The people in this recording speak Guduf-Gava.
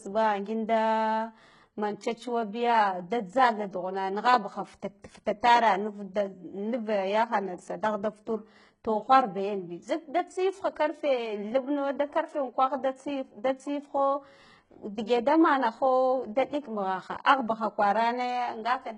sba ginda man tsetsuwa biya da jhatha dughuna nigha baha futa, futa tare nav da nuva yahana sadah da sutur to wharba yanbi zak sha tsif ha karfa theɓɓna da karfe wa kwah da tsiif, da tsiif gho dige damaho da ɗik maghaha ahb aha kwarane ngaka